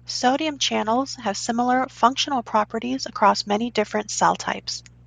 Sodium channels have similar functional properties across many different cell types.